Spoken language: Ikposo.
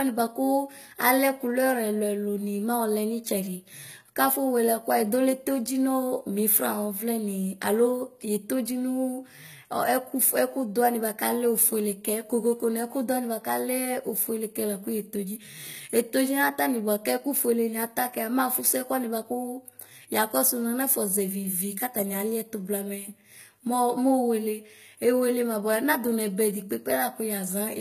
wani bvakʋ alɛ kʋlʋɛ ɛlu ɛlun mayɔlɛ nitsɛdi kafɔ wele ɛlwɛ edole todzi nʋ mil fra ayɔ wɛni yetodzi nʋ ɛkʋfʋe ɛkʋdʋ wani hʋ alɛ ofʋele kɛ kokoko nɛkʋ dʋ wʋ kalɛ oƒʋele kɛ lakʋ yetodʒi etʋdzi matani bʋa kekʋ fʋe ni ata kɛ mafʋ sʋ ɛkʋwani kʋ yakɔsʋ nʋ ɔnaƒɔ ʒevi wi katani aliɛtʋ blamɛ mɔ niowele ewele ma bʋa nadʋnɛbɛ dikpeke layaʒa